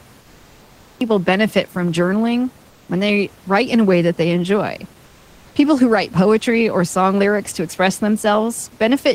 people benefit from journaling when they write in a way that they enjoy. People who write poetry or song lyrics to express themselves benefit